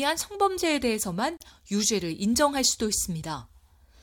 성범죄에 대해서만 유죄를 인정할 수도 있습니다.